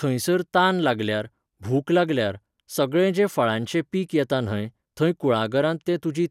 थंयसर तान लागल्यार, भूक लागल्यार, सगळें जे फळांचें पीक येता न्हंय, थंय कुळागरांत ते तुजी